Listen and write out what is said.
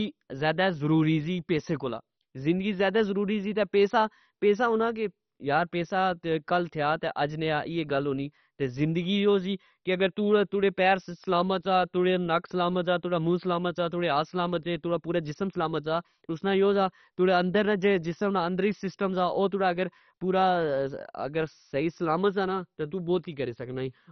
ذئدہ ضروری سی پیسے کولہ زندگی زئدہ ضروری سی تہ پیسا ،پیسا ہونا کہ یار پیسا کل تھیا تہ اج نئی ٍاییہ گل ہونی تہ زندگی او سی کہ توڑے پیر سلامت سا توڑے نک سلامت سا ،توڑے مو سلامت سا ،توڑے ہتح سلامت سے، توڑا پورا جسم سلامت سا اسنا یو سا توڑا اندا نا جیڑا سسٹم سا او تڑا اگر پورا صحی سلامت سا نا ،تہ بوت کج کری سکنا اے